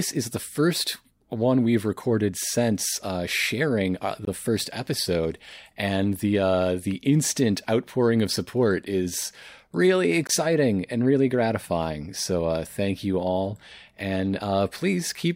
is the first one we've recorded since uh, sharing uh, the first episode, and the uh, the instant outpouring of support is really exciting and really gratifying. So uh, thank you all, and uh, please keep